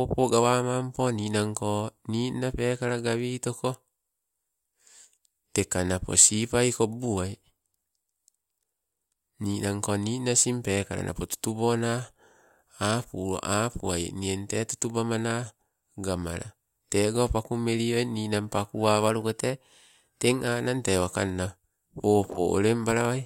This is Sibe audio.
popo gawamampo nii nangko, ninna pekala gawitoko, teka napo sipai kobuai. Ninangko ninang asing peekala napo tutubona, apu apuai nii eng tee tutubamana gamala, tego pakumeleai eng ninang pakuawaluko tee teng aang tee wakanna popo olembalawai,